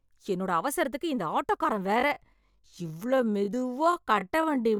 என்னோட அவசரத்துக்கு இந்த ஆட்டோகாரன் வேற இவ்ளோ மெதுவா கட்ட வண்டி